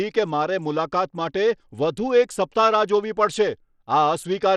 કે મારે મુલાકાત માટે વધુ એક સપ્તાહ રાહ જોવી પડશે. આ અસ્વીકાર્ય